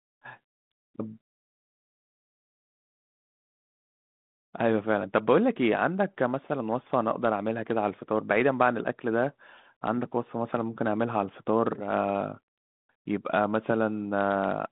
ايوه فعلا طب بقول لك ايه عندك مثلا وصفه انا اقدر اعملها كده على الفطار بعيدا بقى عن الاكل ده عندك وصفه مثلا ممكن اعملها على الفطار آه يبقى مثلا آه